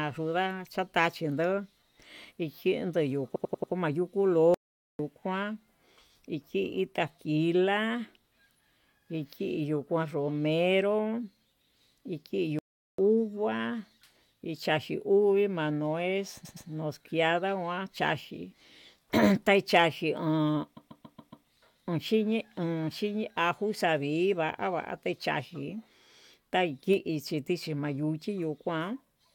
fruta tachin ikendo mayutu ndoki yuu kuán, iki takilá, ikiyo kuan romero, ikiyo unguá ichachi uvii ma'a nuez chinda nguan xhachí an tai taxhge o'on, onxhiñi onxhili ajo xavii va'a va techakin kichi chixhi mayuchi yuu kuan.